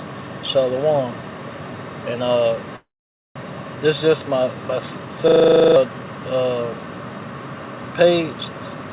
Shalom. And uh, this is just my, my second uh, uh, page,